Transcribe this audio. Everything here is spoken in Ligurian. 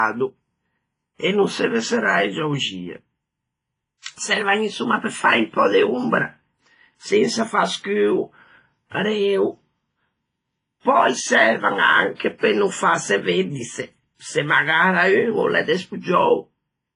cado e no se veu serrâ e giöxie. Servan insomma pe fâ un pö de ombra, sensa fâ scuo areo. Pöi servan anche pe no fäse veddise, se magara un o l'é despoggiou,